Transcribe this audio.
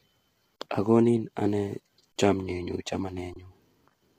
Akonin ane chamnyenyu chamanenyu